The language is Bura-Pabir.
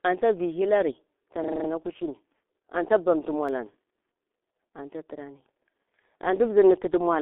antu tsa vi hilari kuthlini antu tsa bamtu maulani antu taturani antu mzirni ƙatu maula